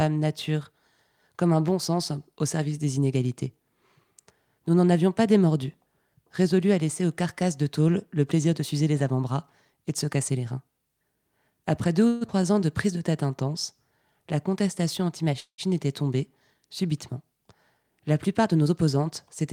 homme-femme-nature, comme un bon sens au service des inégalités. Nous n'en avions pas démordu, résolus à laisser aux carcasses de tôle le plaisir de s'user les avant-bras et de se casser les reins. Après deux trois ans de prise de tête intense, la contestation anti-machine était tombée, subitement. La plupart de nos opposantes s'étaient